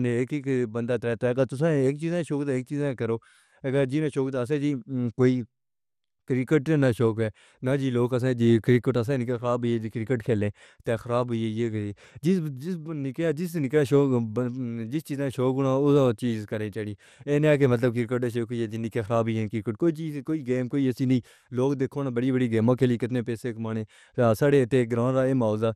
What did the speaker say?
ایک ایک بندہ رہتا ہے تساں ایک چیز نہ شوق ہے ایک چیز نہ کرو اگر جی نہ شوق ہے اسے جی کوئی کرکٹ نہ شوق ہے نا جی لوگ کہتے ہیں جی کرکٹ سے نکلے خواب ہے یہ کرکٹ کھیلیں تاکہ خواب ہے یہ کہہ کے جس سے نکلے جس سے نکلے شوق بن جس چیز کا شوق ہونا اُس اَ چیز کریے چھڑی ہے کہ مطلب کرکٹ سے نکلے جی نکلے خواب ہی ہے کرکٹ کوئی چیز کوئی گیم کوئی ایسی نہیں لوگ دیکھو نا بڑی بڑی گیم کھلی کتنے پیسے کمائیے تاکہ ساڑے تے گراؤنڈ راہ ماوزہ